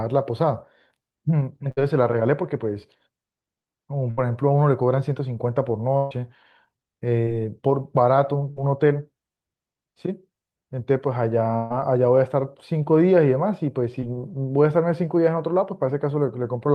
a dar la posada. Mm, Entonces se la regalé porque pues, un- por ejemplo, a uno le cobran 150 por noche, eh, por barato, un un hotel. ¿sí? Entonces, pues allá, allá voy a estar cinco días y demás, y pues si voy a estarme cinco días en otro lado, pues para ese caso le, le compro la